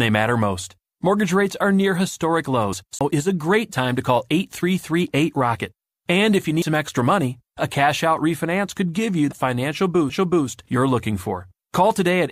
they matter most. Mortgage rates are near historic lows, so is a great time to call 8338 Rocket. And if you need some extra money, a cash out refinance could give you financial boost you're looking for. Call today at